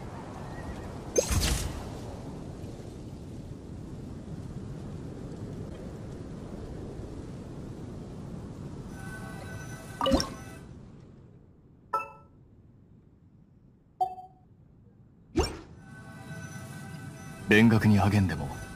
勉学に励んでも